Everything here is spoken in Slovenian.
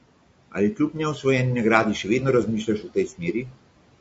Ali kljub neosvojeni nagradi še vedno razmišljaš v tej smeri?